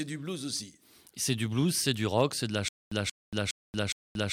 du blues aussi c'est du blues, c'est du rock, c'est de la